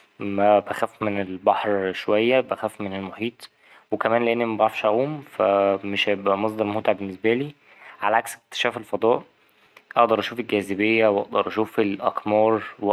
بخاف من البحر شوية بخاف من المحيط وكمان لأن مبعرفش أعوم فا مش هيبقى مصدر متعة بالنسبالي على عكس إكتشاف الفضاء أقدر أشوف الجاذبية وأقدر أشوف الأقمار